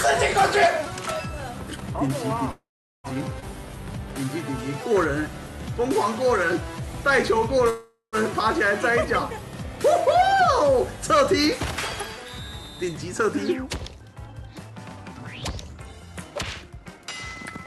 狂过人，带球过人，爬起来再一脚，呼呼，侧踢，顶级侧踢，